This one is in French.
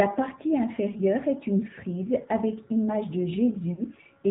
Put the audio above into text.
La partie inférieure est une frise avec images de Jésus et